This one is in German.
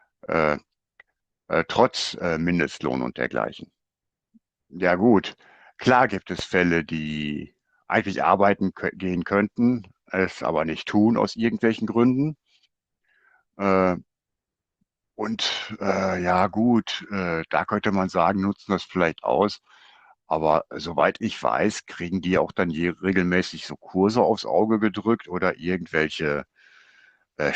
äh, äh, trotz äh, Mindestlohn und dergleichen. Ja gut, klar gibt es Fälle, die eigentlich arbeiten kö gehen könnten, es aber nicht tun aus irgendwelchen Gründen. Äh, und äh, ja gut, äh, da könnte man sagen, nutzen das vielleicht aus. Aber soweit ich weiß, kriegen die auch dann je regelmäßig so Kurse aufs Auge gedrückt oder irgendwelche äh,